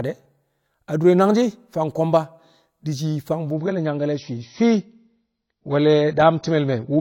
de̱ adure nangshi̱ fang ko̱mba di̱ shii fang wu̱mke̱l nangkale̱ swi̱swi̱ we̱l le̱ daam ti̱me̱l me̱ wu̱